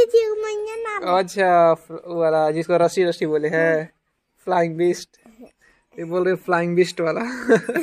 सी मैया नाम अच्छा वाला जिसको रस्सी रस्सी बोले है फ्लाइंग बीस्ट ये बोल रहे फ्लाइंग बीस्ट वाला